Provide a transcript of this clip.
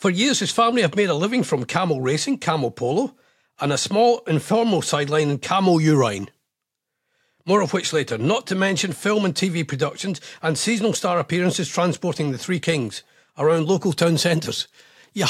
For years, his family have made a living from camel racing, camel polo, and a small informal sideline in camel urine. More of which later, not to mention film and TV productions and seasonal star appearances transporting the Three Kings around local town centres. You